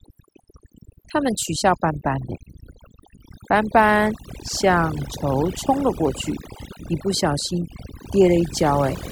他们取笑斑斑呢。斑斑向球冲了过去，一不小心跌了一跤，哎，